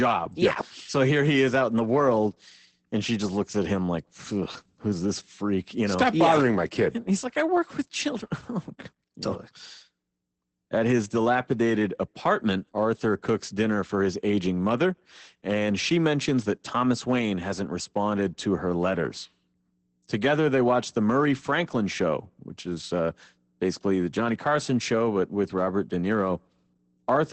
job. Yeah. yeah. So here he is out in the world, and she just looks at him like, "Who's this freak?" You know, stop bothering yeah. my kid. And he's like, "I work with children." Oh, totally. At his dilapidated apartment, Arthur cooks dinner for his aging mother, and she mentions that Thomas Wayne hasn't responded to her letters. Together, they watch The Murray Franklin Show, which is uh, basically the Johnny Carson show, but with Robert De Niro. Arthur